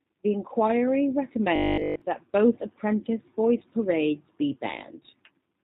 The inquiry recommended that both Apprentice Boys parades be banned.